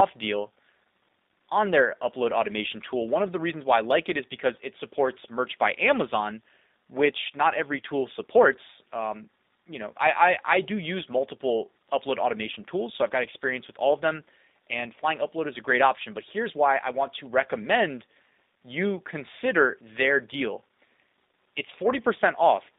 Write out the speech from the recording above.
off deal on their upload automation tool. One of the reasons why I like it is because it supports merch by Amazon, which not every tool supports. Um, you know, I, I, I do use multiple upload automation tools, so I've got experience with all of them. And flying upload is a great option. But here's why I want to recommend you consider their deal. It's 40% off